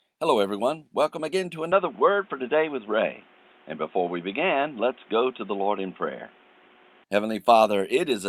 Hello, everyone. Welcome again to another Word for Today with Ray. And before we begin, let's go to the Lord in prayer. Heavenly Father, it is a